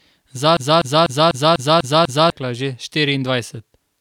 Za spekla že štiriindvajset.